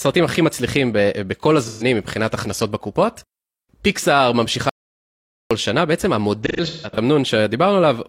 הסרטים הכי מצליחים בכל הזמנים מבחינת הכנסות בקופות. פיקסאר ממשיכה כל שנה, בעצם המודל של התמנון שדיברנו עליו